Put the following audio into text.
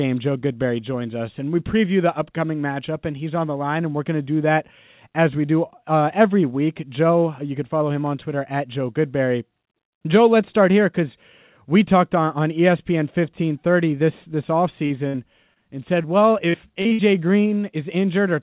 game, Joe Goodberry joins us, and we preview the upcoming matchup, and he's on the line, and we're going to do that as we do uh, every week. Joe, you can follow him on Twitter at Joe Goodberry. Joe, let's start here because we talked on, on ESPN 1530 this, this offseason and said, well, if A.J. Green is injured or